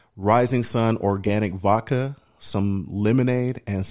Rising Sun Organic Vodka some lemonade, and some